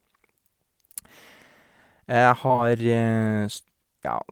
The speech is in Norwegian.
Jeg har, s ja, s...